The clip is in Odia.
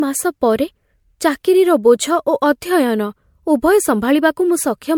ମାସ ପରେ, ଚାକିରିର ବୋଝ ଓ ଅଧ୍ୟୟନ, ଉଭୟ ସମ୍ଭାଳିବାକୁ ମୁଁ ସକ୍ଷମ